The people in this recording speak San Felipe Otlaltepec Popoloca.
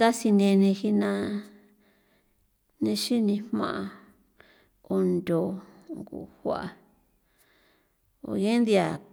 sineni jina nixini jma' ontho ngujua o ge nthia